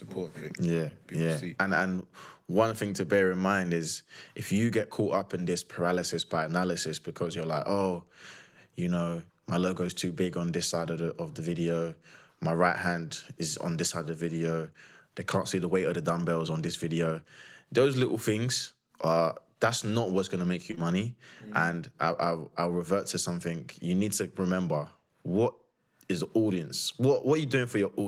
important thing. Yeah, people yeah. See. And and one thing to bear in mind is if you get caught up in this paralysis by analysis because you're like, oh, you know, my logo's too big on this side of the of the video, my right hand is on this side of the video, they can't see the weight of the dumbbells on this video. Those little things are that's not what's going to make you money. Mm. And I, will revert to something. You need to remember what is the audience? What, what are you doing for your